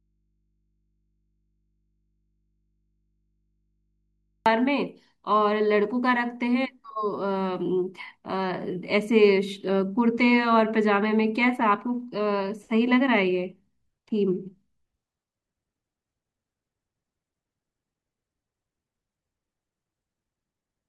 सलवार में और लड़कों का रखते हैं तो अम, अ, ऐसे श- अ, कुर्ते और पजामे में कैसा आपको अ, सही लग रहा है ये थीम